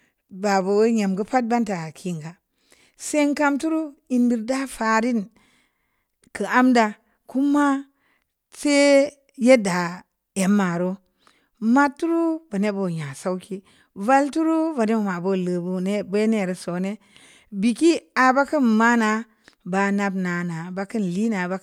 ba beu wai nyam geu pat ba taa kiin gaa, seng kam tuu ruu, in beud da farin, keu am da, kuma. sai. yadda. emma ruu. mat tuu ruu vaneb oo nyaa sauki, val tuu ru vaneb oo ma leu boo beh neh rii sone, biki aah baa keun maa naa, baa nab nana, baa keun liinaa, baa